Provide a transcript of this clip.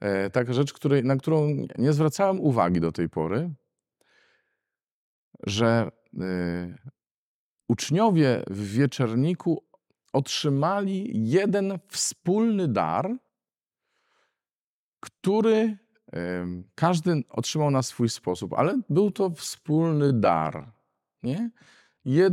e, taka rzecz, której, na którą nie zwracałem uwagi do tej pory, że y, uczniowie w wieczorniku otrzymali jeden wspólny dar, który e, każdy otrzymał na swój sposób, ale był to wspólny dar. Nie?